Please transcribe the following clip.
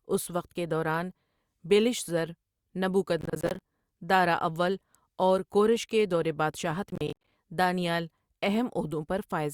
اس وقت کے دوران، بیلشضر، نبو کدنضر، دارا اول اور کورش کے دورِ بادشاہت میں دانی ایل اہم عہدوں پر فائز